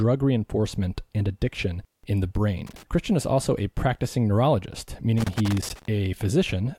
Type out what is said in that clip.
drug reinforcement and addiction in the brain. Christian is also a practicing neurologist, meaning he's a physician